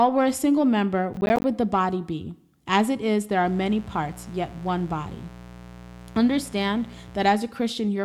were a single member, where would the body be? As it is, there are many parts, yet one body. Understand that as a Christian, you're